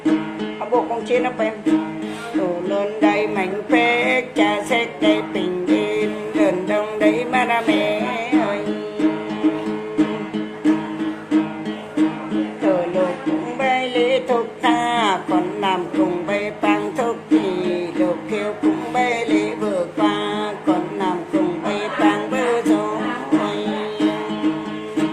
ông bộ con chết em tổ lớn đây mảnh phép cha xét đây tình yên đơn đông đầy mà ra mẹ